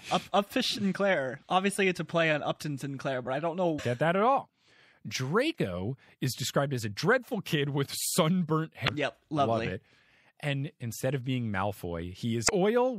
Up, Upfish Sinclair. Obviously, it's a play on Upton Sinclair, but I don't know get that at all. Draco is described as a dreadful kid with sunburnt hair. Yep, lovely. Love it. And instead of being Malfoy, he is Oil,